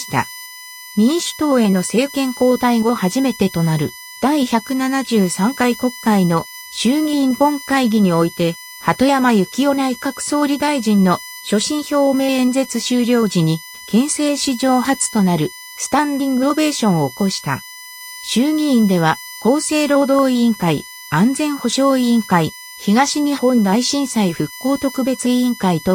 た。民主党への政権交代後初めてとなる第173回国会の衆議院本会議において、鳩山幸夫内閣総理大臣の所信表明演説終了時に、県政史上初となるスタンディングオベーションを起こした。衆議院では厚生労働委員会、安全保障委員会、東日本大震災復興特別委員会等